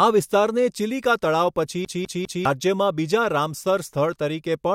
આ વિસ્તારને ચિલિકા તળાવ પછી રાજ્યમાં બીજા રામસર સ્થળ તરીકે